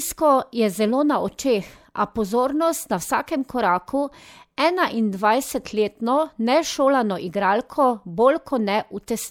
je zelo na očeh, a pozornost na vsakem koraku enaindvajsetletno nešolano igralko bolj ko ne